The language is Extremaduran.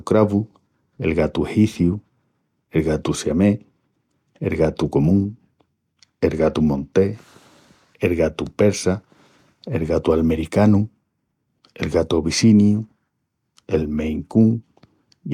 cravu, el gatu egiciu, el gatu siamés, el gatu común, el gatu montés, el gatu persa, el gatu almericanu, el gatu abissiniu, el maine coon i